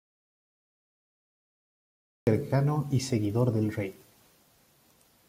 cercano y seguidor del rey.